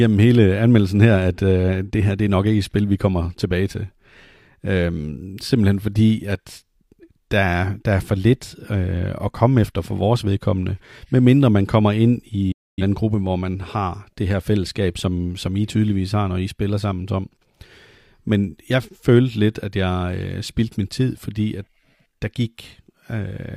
igennem hele anmeldelsen her, at øh, det her det er nok ikke et spil, vi kommer tilbage til. Øh, simpelthen fordi, at der er, der er for lidt øh, at komme efter for vores vedkommende, medmindre man kommer ind i anden gruppe, hvor man har det her fællesskab, som, som I tydeligvis har, når I spiller sammen som. Men jeg følte lidt, at jeg øh, spildte min tid, fordi at der gik... Øh,